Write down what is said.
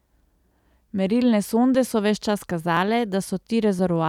Merilne sonde so ves čas kazale, da so ti rezervoarji